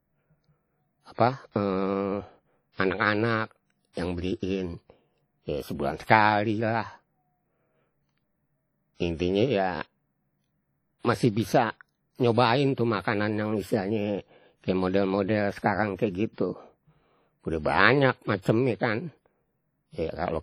apa anak anak yang beri in ye sebulan sekali lah, intinye ya masih bisa nyobain tuh makanan yang istilahnye, kaya model model sekarang kaya gitu, udah banyak macamnye kan, ya kalau